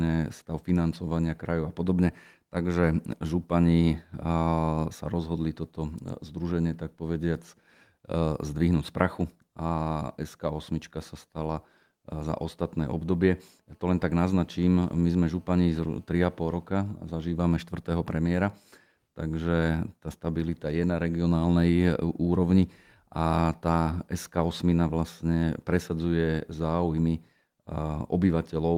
stav financovania krajov a podobne. Takže župani sa rozhodli toto e, združenie, tak povediac, e, zdvihnúť z prachu a SK8 sa stala e, za ostatné obdobie. Ja to len tak naznačím, my sme župani z 3,5 roka a zažívame štvrtého premiéra, takže tá stabilita je na regionálnej úrovni a tá SK8 vlastne presadzuje záujmy e, obyvateľov,